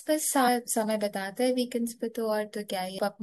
बस साथ समय बताते हैं वीकेंड्स पे तो और तो क्या ही अपने